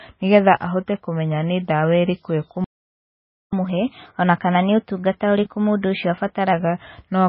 nĩ getha ahote kũmenya nĩ ndawa ĩrĩkũ ekũmũhe, ona kana nĩ ũtungata ũrĩkũ mũndũ ũcio abataraga, no